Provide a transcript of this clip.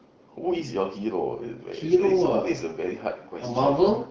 who is your hero it's it's always a very hard question lah